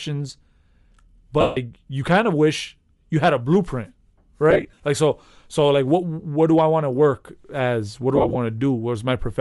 questions, but like you kind of wish you had a blueprint, right? Like so so like what what do I want to work as? What do I want to do? What's my